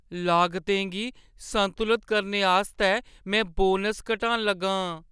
लागतें गी संतुलत करने आस्तै में बोनस घटान लगा आं।